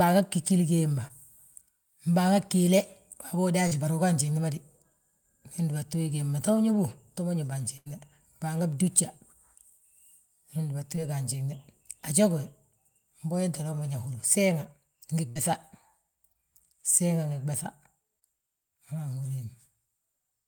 mbaaŋa gigili gee ma, mbaaŋa giile. Waabo udaaju bari uga a njiŋni ma dé, we ndúbatu we gee hemma ta ma ñóbu, ta ma ñóba a njiŋe, mbaaŋa bdújja, we ndúbatu we ga njiŋne. A jogi we, mbo wéntele wo wi ñe húru seeŋa, ngi gbésa, wi ma wi nhúri hemma.